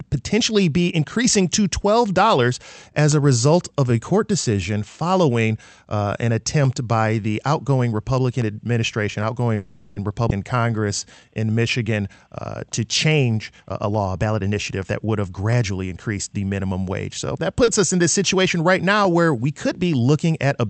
potentially be increasing to $12 as a result of a court decision following uh, an attempt by the outgoing Republican administration, outgoing Republican Congress in Michigan, uh, to change uh, a law, a ballot initiative that would have gradually increased the minimum wage. So that puts us in this situation right now where we could be looking at a